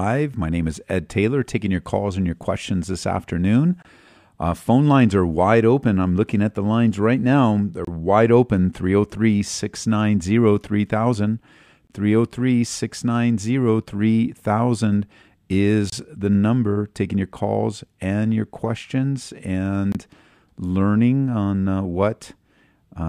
Live. My name is Ed Taylor, taking your calls and your questions this afternoon. Uh, phone lines are wide open. I'm looking at the lines right now. They're wide open 303 690 3000. 303 690 3000 is the number taking your calls and your questions and learning on uh, what uh,